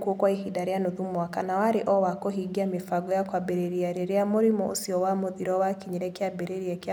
kuo kwa ihinda rĩa nuthu mwaka na warĩ o wa kũhingia mĩbango ya kwambĩrĩria rĩrĩa mũrimũ ũcio wa mũthiro wakinyire kĩambĩrĩria kĩa